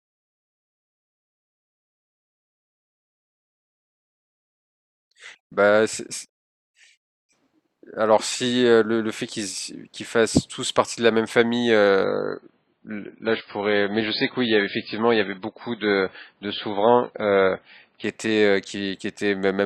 Bah, c'est Alors si euh, le, le fait qu'ils qu'ils fassent tous partie de la même famille, euh, l- là je pourrais. Mais je sais que oui, il y avait effectivement, il y avait beaucoup de, de souverains euh, qui étaient euh, qui, qui étaient mê- même